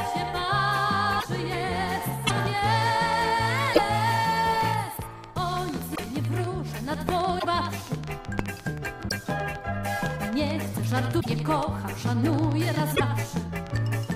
się patrzy jest, jest. O nic nie wróżę, na dwoje dwa, trzy żartuje, nie kocha, szanuje raz, dwa, trzy.